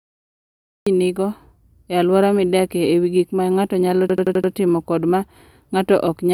ji nigo e alwora midakie e wi gik ma ng'ato nyalo timo kod ma ng'ato ok